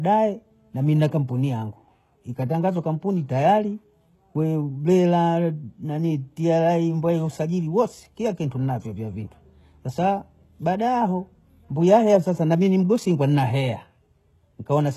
baadae nami nakampuni yangu ikatangazwa kampuni tayari we ugera nanii tiaraei mbweni ya usajili wose kia kintu ninacho vyo vitu sasa bada aho mbuya oya sasa ni mgosingwa nna heya nkaona